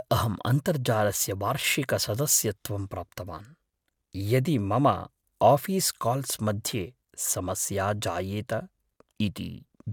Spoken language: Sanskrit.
अहं अन्तर्जालस्य वार्षिकसदस्यत्वं प्राप्तवान्, यदि मम आऴीस् काल्स् मध्ये समस्या जायेत इति